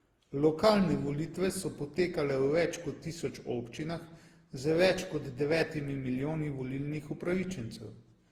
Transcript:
Lokalne volitve so potekale v več kot tisoč občinah z več kot devetimi milijoni volilnih upravičencev.